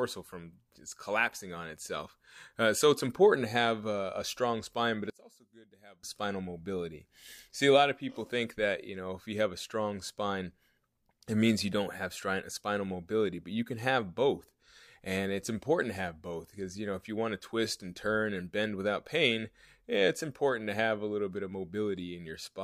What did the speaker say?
torso from just collapsing on itself. Uh, so it's important to have a, a strong spine, but it's also good to have spinal mobility. See, a lot of people think that, you know, if you have a strong spine, it means you don't have spinal mobility, but you can have both. And it's important to have both because, you know, if you want to twist and turn and bend without pain, it's important to have a little bit of mobility in your